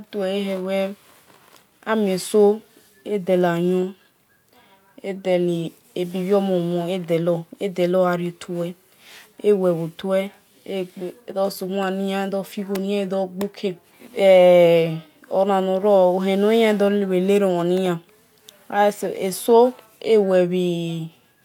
duehe amie so edela yon edeli-ebi bhiomon won wdelor ghari otue ewel bhotue. edosu- huan nian edofi- gho nian edogboke e ona nor ror. ohen norghian bhe dor neromhon nian eso- ewui